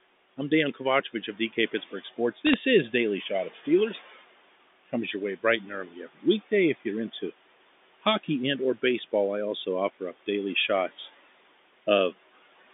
I'm Dan Kovacevic of DK Pittsburgh Sports. This is Daily Shot of Steelers. Comes your way bright and early every weekday if you're into hockey and or baseball, I also offer up daily shots of